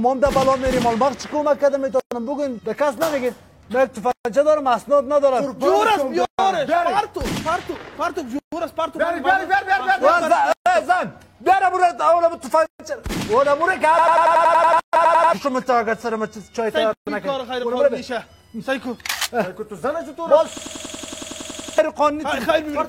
مام ده بلا میریم آلماق چی کمک کده میتونم بگین به کس نمیگین من دارم اسناد ندارم جورس بیارش پرتو پارتو پارتو جورس پرتو بیار بیار بیار بیار زن بیارم اون اول تو فایل چرا اونم اون که هر می تا اگر چیز چای تیار کار خیر قانونی میشه سایکو سایکو تو تو باز خیر قانونی خیر میبینی